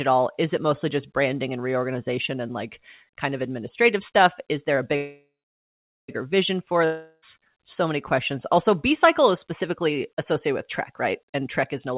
at all is it mostly just branding and reorganization and like kind of administrative stuff is there a bigger vision for this so many questions also b cycle is specifically associated with trek right and trek is no